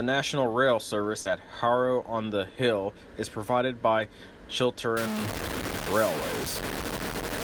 National Rail service at Harrow-on-the-Hill is provided by Chiltern Railways.